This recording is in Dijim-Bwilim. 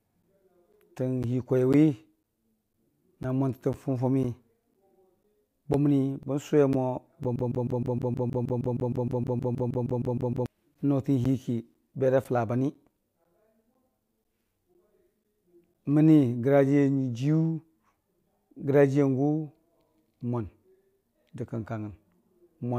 tən lii kwaiyʊwi na mwəntətə fʊmfʊmi, bʊmni n'sʊwe mo bʊmni n'notən hiiki bera fəla bani, məni grajiiya jiiyu grajiiyangʊ n'mwan də kən kəngngən, mwan